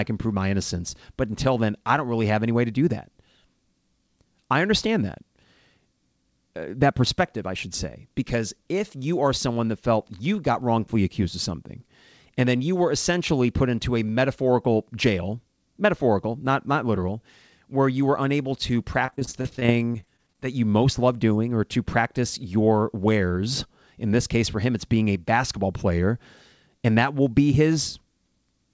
I can prove my innocence. But until then, I don't really have any way to do that. I understand that. Uh, that perspective, I should say, because if you are someone that felt you got wrongfully accused of something, and then you were essentially put into a metaphorical jail, metaphorical, not not literal, where you were unable to practice the thing that you most love doing or to practice your wares. In this case, for him, it's being a basketball player, and that will be his.